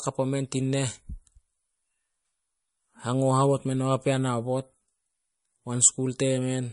hekap omen tin neh, hango haobot men o papean aobot, wan skul temen,